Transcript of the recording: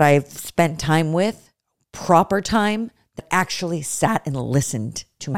I've spent time with, proper time, that actually sat and listened to my